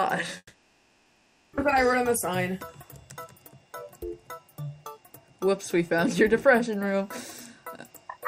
What if I wrote on the sign? Whoops, we found your depression room.